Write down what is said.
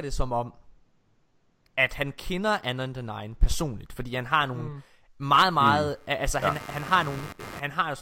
det som om, at han kender Anon the Nine personligt, fordi han har nogle mm. meget, meget, mm. altså ja. han, han har nogle, han har sådan